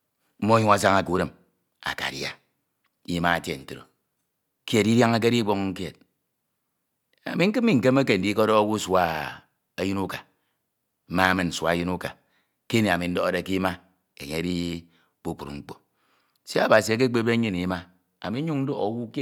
mmo onyiñ asaña kú din akadia ima etie ntro kied idiañakere ukpon kied. Ami umekemeke ndikọdọkhọ owu nte suaa enyin uka ma nim sua enyin uka kim ama indọkhode ke ima enye edi kpukpru mkpo sok Abasi ekpepde nnyin ima, ami nnyin ọdọkhọ owu kied